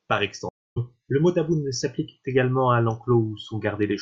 Par extension, le mot taboun s'applique également à l'enclos où sont gardés les